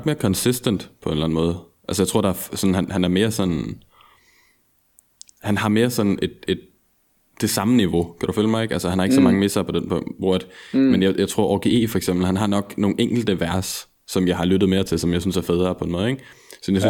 mere consistent på en eller anden måde. Altså jeg tror, der er sådan, han, han er mere sådan... Han har mere sådan et, et det samme niveau, kan du følge mig ikke? Altså han har ikke mm. så mange misser på den punkt, hvor at, mm. men jeg, jeg tror OGE for eksempel, han har nok nogle enkelte vers, som jeg har lyttet mere til, som jeg synes er federe på en måde, ikke? Så jeg synes,